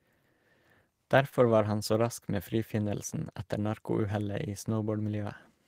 Derfor var han så rask med frifinnelsen etter narko-uhellet i snowboard-miljøet.